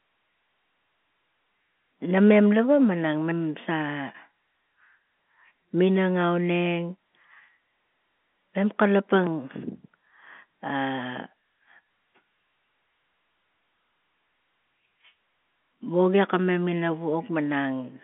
mem sa minang auneng, mem kalapang wogi kamem tang wog malang